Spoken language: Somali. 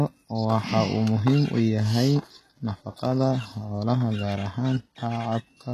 waxa uu muhiim u yahay nafaqada xoolaha, gaar ahaan tacabka